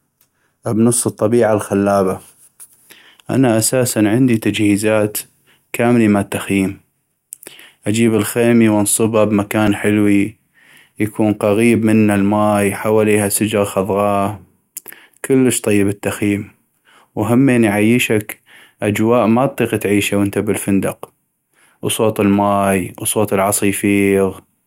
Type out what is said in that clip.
بنص الطبيعة الخلابة، انا أساساً عندي تجهيزات كاملي مال تخييم ، اجيب الخيمي وانصبا بمكان حلوي يكون قغيب منه الماي حوليها سجغ خضغا ، كلش طيب التخييم وهمين يعيشك أجواء ما اطيق اتعيشا وانت بالفندق وصوت الماي وصوت العصيفيغ.